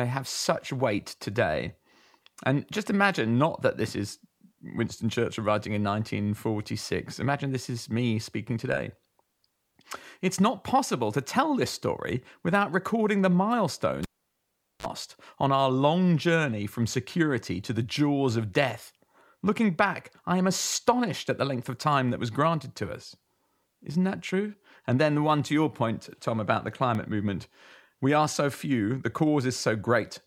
have such weight today, and just imagine not that this is Winston Churchill writing in 1946. Imagine this is me speaking today. It's not possible to tell this story without recording the milestones passed on our long journey from security to the jaws of death. Looking back, I am astonished at the length of time that was granted to us. Isn't that true? And then the one to your point, Tom, about the climate movement. We are so few, the cause is so great,